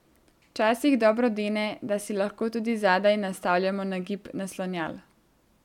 Včasih dobro dene, da si lahko tudi zadaj nastavljamo nagib naslonjal.